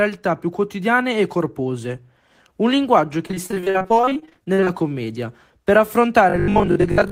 realtà più quotidiane e corpose, un linguaggio che gli servirà poi nella commedia per affrontare il mondo degradato